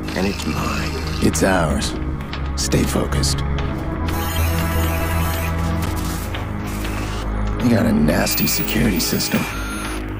and it's mine. It's ours. Stay focused. We got a nasty security system.